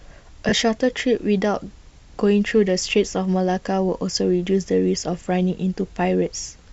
A shorter treat without going through the straits of Malacca would also reduce the risk of running into pirates